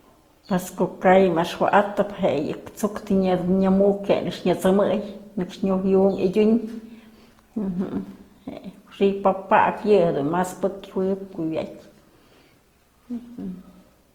Pues ko'o ka'ay äxwa'atëp je'e yë tsu'uktë nyëmukpyë je'e nëkx nyësëmëy nëkx nyuj yum adyun je'e xi'i papak yëdun mas pëk jyëwëb ku wyatë.